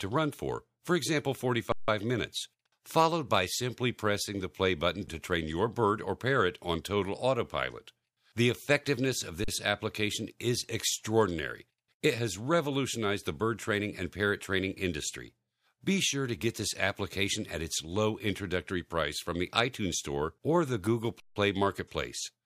to run for, for example, 45 minutes, followed by simply pressing the play button to train your bird or parrot on total autopilot. The effectiveness of this application is extraordinary, it has revolutionized the bird training and parrot training industry. Be sure to get this application at its low introductory price from the iTunes Store or the Google Play Marketplace.